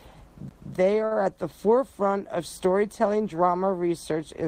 They are at the forefront of storytelling-drama research in